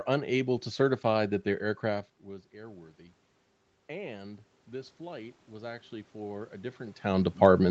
unable to certify that their aircraft was airworthy. And this flight was actually for a different town department